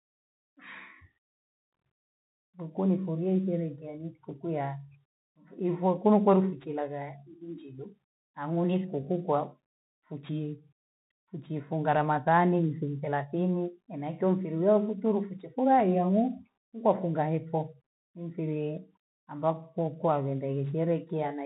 Kwa kweli nifulie hizo nengea ni sikukuu ya ivokunu konu fuchila va idinjibo au ni sikukuu kwa fuchiu, fuchi funga ramadhani misili thelathini, na inakyo nchele wazutulu fuchi fula eyamo, nkwa funga efo ninjile ambako kwa venda ishirikiana